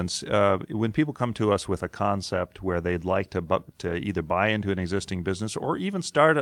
uh, when people come to us with a concept where they'd like to, bu- to either buy into an existing business or even start a